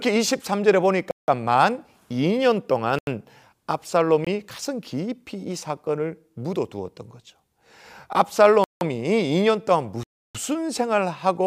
23절에 보니까 만 2년 동안 압살롬이 가슴 깊이 이 사건을 묻어두었던 거죠. 압살롬이 2년 동안 무슨 생활을 하고